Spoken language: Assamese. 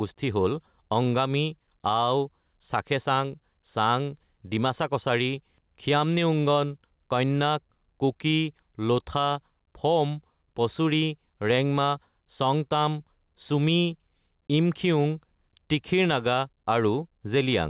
জনগোষ্ঠী হ’ল অংগামী, আও, চাখেছাং, চাং, ডিমাছা কছাৰী, খিয়ামনিউংগন, কন্যাক, কুকি, লোঠা, ফ’ম, পচুৰী, ৰেংমা, সংগতাম, ছুমি, ইমখিউং, তিখিৰ নাগা আৰু জেলিয়াং।